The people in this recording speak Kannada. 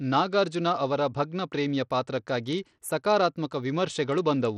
ನಾಗಾರ್ಜುನ ಅವರ ಭಗ್ನ ಪ್ರೇಮಿಯ ಪಾತ್ರಕ್ಕಾಗಿ ಸಕಾರಾತ್ಮಕ ವಿಮರ್ಶೆಗಳು ಬಂದವು.